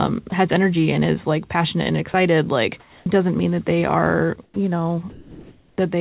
um, has energy and is like passionate and excited, like it doesn't mean that they are, you know, that they